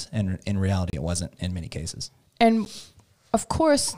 and in reality, it wasn't in many cases. And of course,